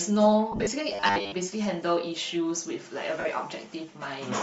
no basically I basically handle issues with like a very objective mind